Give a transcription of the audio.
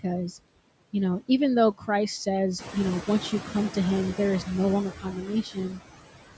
because you know even though christ says you know once you come to him there is no longer condemnation